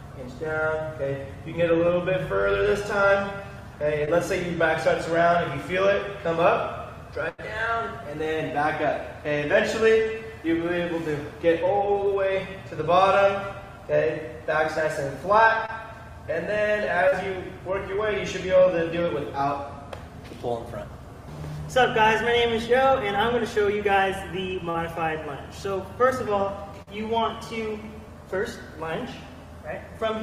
inch down, okay? You can get a little bit further this time. Okay, and let's say your back starts around. If you feel it, come up, drive down, and then back up. Okay, eventually you'll be able to get all the way to the bottom. Okay, back's nice and flat. And then as you work your way, you should be able to do it without the pull in front. What's up guys, my name is Joe and I'm going to show you guys the modified lunge. So first of all, you want to first lunge, right? From